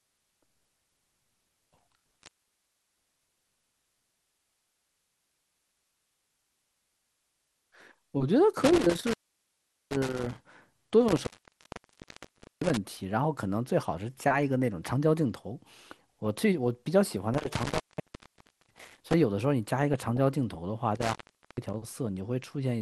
我觉得可多用题，然后可能最好是加一个那种长焦镜头。我最我比较喜欢以有的时候你加一个长焦镜头的话，调色，你会出现一